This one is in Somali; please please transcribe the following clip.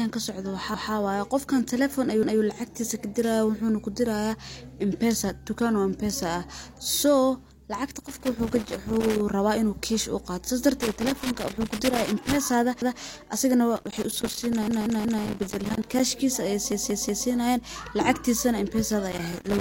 kasocdho waxaa waye qofkan telefon ayuu lacagtisa kadirayaa wuxu na kudirayaa M-pesa, tukan oo M-pesa ah. So qofka wuxuu rawag lacagta in kash uu uqato, sas darted, telefonka wuxu kudiraya M-pesada, asagana waxay usosinayan badal ahan kashka, lacagtisana M-pesada ayaa lawaregeyso.